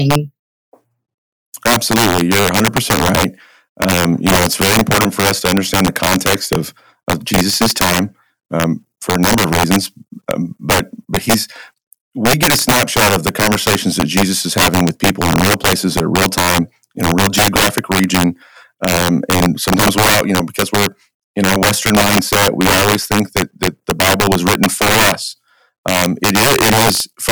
thing. Absolutely. You're 100% right. Um, you know, it's very important for us to understand the context of, of Jesus's time um, for a number of reasons. Um, but, but he's, we get a snapshot of the conversations that Jesus is having with people in real places at a real time, in a real geographic region. Um, and sometimes we all, you know, because we're in our Western mindset, we always think that that the Bible was written for us. Um, it is it is for